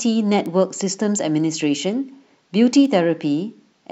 T network systems administration beauty therapy and